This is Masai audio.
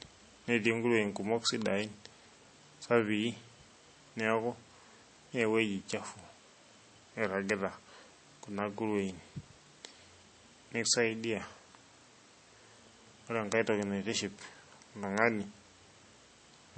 netii nguruein sidain, sapii neeku me ewuei chafu iragita kuna kuruein, nisaidia. Ore enkae toki naitiship oltung'ani